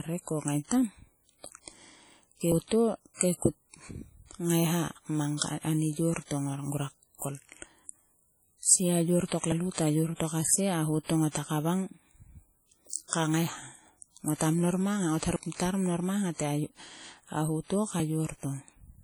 rek o ngai tam. Ke ho to. ke kut ngaiha. Mang ka ani yor to ngor ngruak kol. Si a yor to klalout. a yor to ka sie. A ho to ngota kavang ka ngaiha. Ngota mnor mang he. Ngot her kut ktar mnor mang he te a ho to ka yor to.